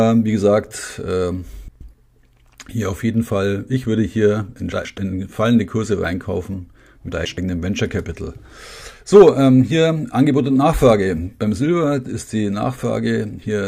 wie gesagt, ähm, hier auf jeden Fall, ich würde hier in, in fallende Kurse reinkaufen mit steigendem Venture Capital. So, ähm, hier Angebot und Nachfrage. Beim Silber ist die Nachfrage hier